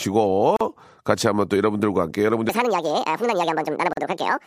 모시고 같이 한번 또 여러분들과 함께 여러분들 사는 이야기, 에, 훈훈한 이야기 한번 좀 나눠보도록 할게요.